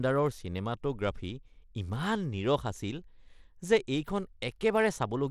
cinematography ইমান নীৰস আছিল আৰু এইখন একেবাৰে চাবলগীয়া